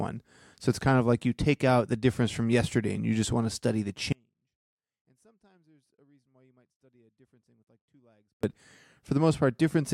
one. So it's kind of like you take out the difference from yesterday and you just want to study the change. but for the most part, differencing